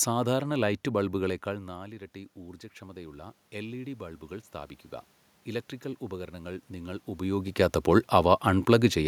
സാധാരണ ലൈറ്റ് ബൾബുകളേക്കാൾ നാലിരട്ടി ഊർജ്ജക്ഷമതയുള്ള എൽഇഡി ബൾബുകൾ സ്ഥാപിക്കുക, ഇലക്ട്രിക്കൽ ഉപകരണങ്ങൾ നിങ്ങൾ ഉപയോഗിക്കാത്തപ്പോൾ അവ അൺപ്ലഗ്